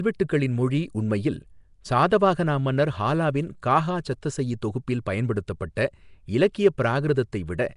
கல்வெட்டுகளின் மொழி உண்மையில், சாதவாஹனா மன்னர் ஹாலாவின் காஹா சத்தஸயீ தொகுப்பில் பயன்படுத்தப்பட்ட இலக்கிய ப்ராகிருதத்தை விட,